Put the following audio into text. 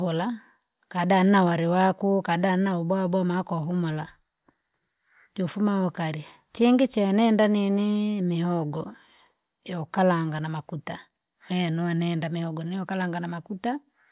kadna na ware wako kadana ubwabwa ma ukahumura, jofuma ukalya, chingi chenenda nini mihogo, youkalanga namakuta, nonenda mihogo niukalanga namakuta!